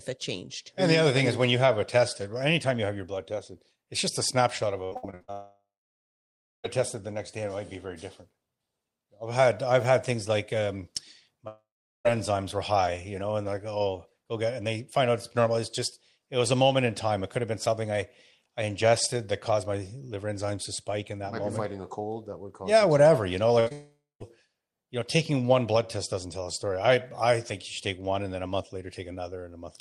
if it changed. And the other thing is when you have it tested, anytime you have your blood tested, it's just a snapshot of a moment in time. it tested the next day and it might be very different. I've had I've had things like um, enzymes were high, you know, and like oh go get and they find out it's normal. It's just it was a moment in time. It could have been something I I ingested that caused my liver enzymes to spike in that might moment. fighting a cold that would cause. Yeah, whatever you know, like you know, taking one blood test doesn't tell a story. I, I think you should take one and then a month later take another and a month